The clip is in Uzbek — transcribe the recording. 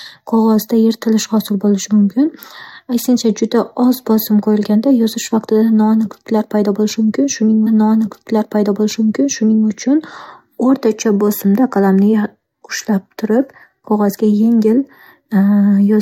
qog'ozda yirtilish hosil bo'lishi mumkin. Aksincha juda oz bosim qo'yilganda yozish vaqtida noaniqliklar paydo bo'lishi mumkin. Shuning uchun o'rtacha bosimda qalamni ushlab turib, qog'ozga yengil